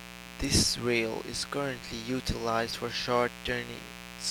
This rail is currently utilized for short-turning